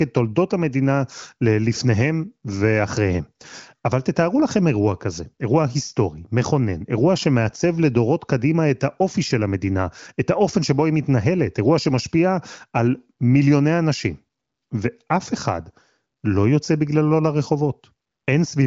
את תולדות המדינה ללפניהם ואחריהם. אבל תתארו לכם אירוע כזה, אירוע היסטורי, מכונן, אירוע שמעצב לדורות קדימה את האופי של המדינה, את האופן שבו היא מתנהלת, אירוע שמשפיע על מיליוני אנשים. ואף אחד לא יוצא בגללו לרחובות. אין סביבו